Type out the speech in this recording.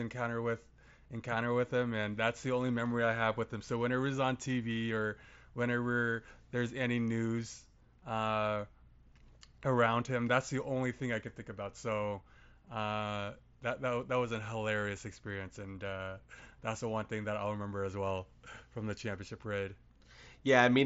encounter with encounter with him, and that's the only memory I have with him. So whenever he's on TV or whenever there's any news uh, around him, that's the only thing I could think about. So uh, that, that that was a hilarious experience, and uh, that's the one thing that I'll remember as well from the championship parade. Yeah, I mean,